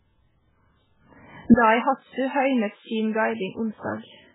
Daihatsu høynet sin guiding onsdag.